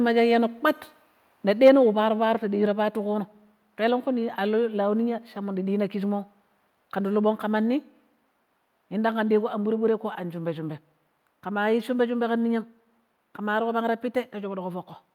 ma shayyeno kpat ni ta ɗeeno wu paaro-paaro ta ɗero wu paaro ti ƙuno kelengƙui aluu lau ninya shammun ndiyi kijimon kandi luu bong ka mandim yindang ƙan ɗeƙo an ɓure-ɓure, ko an shumɓe-shumɓem ƙema yiji shumɓe-shumɓe ƙan ninyam ƙe ma ru bangta pettei ta peƙro foƙƙo